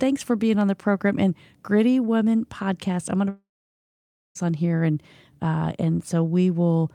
thanks for being on the program and Gritty Woman Podcast. I'm going to on here, and uh, and so we will